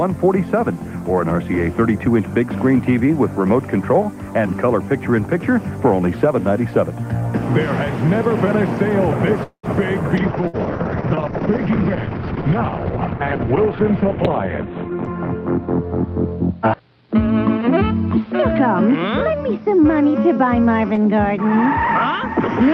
$147 or an RCA 32-inch big screen TV with remote control and color picture-in-picture -picture for only $797. There has never been a sale this big before. The big event now at Wilson's Appliance. Here comes. Hmm? Lend me some money to buy Marvin Gardens. Huh?